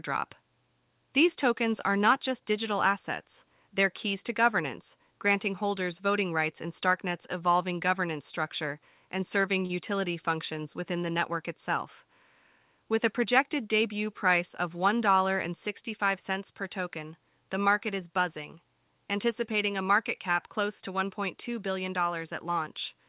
airdrop. These tokens are not just digital assets, they're keys to governance, granting holders voting rights in Starknet's evolving governance structure and serving utility functions within the network itself. With a projected debut price of $1.65 per token, the market is buzzing, anticipating a market cap close to $1.2 billion at launch.